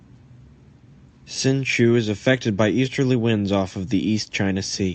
Hsinchu is affected by easterly winds off of the East China Sea.